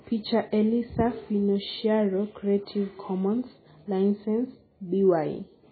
picha © Elisa Finocchiaro Creative Commons - ?license -? BY